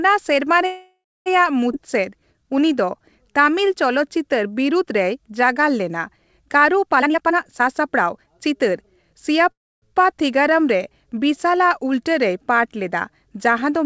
ᱚᱱᱟ ᱥᱮᱨᱢᱟ ᱨᱮᱭᱟᱜ ᱢᱩᱪᱟᱹᱫ ᱥᱮᱡ, ᱩᱱᱤ ᱫᱚ ᱛᱟᱢᱤᱞ ᱪᱚᱞᱚᱛ ᱪᱤᱛᱟᱹᱨ ᱵᱤᱨᱩᱫᱷ ᱨᱮᱭ ᱡᱟᱜᱟᱨ ᱞᱮᱱᱟ, ᱠᱟᱨᱩ ᱯᱟᱞᱟᱱᱤᱭᱟᱯᱯᱟᱱᱼᱟᱜ ᱥᱟᱥᱟᱯᱟᱨᱟᱣ ᱪᱤᱛᱟᱹᱨ ᱥᱤᱣᱟᱯᱯᱟᱛᱷᱤᱜᱟᱨᱚᱢ ᱨᱮ ᱵᱤᱥᱟᱞ ᱟᱜ ᱩᱞᱴᱟᱹ ᱨᱮᱭ ᱯᱟᱴ ᱞᱮᱫᱟ, ᱡᱟᱦᱟᱸ ᱫᱚ